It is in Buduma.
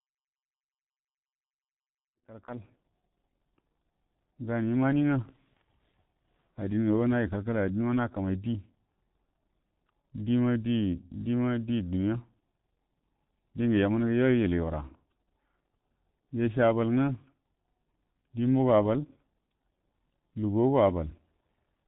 adin ngagu naji kalkal, gan yamani ngwə, adin ngagu naji kalkal, adinma nakəmay die diema, diema duniya, diengə yəmənəgə yuo yəlyu gəra, yace abal ngwə diemaga abab lugu ago abal,